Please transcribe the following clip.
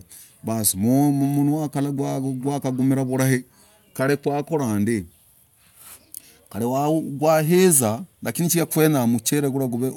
vurahi kal kwakora ndii kwaiza lakini kwenyah mchel ulah guv